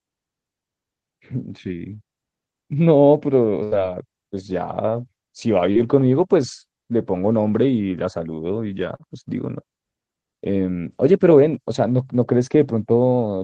sí. No, pero, o sea, pues ya, si va a vivir conmigo, pues le pongo nombre y la saludo y ya, pues digo, no. Em, oye, pero ven, o sea, ¿no, no crees que de pronto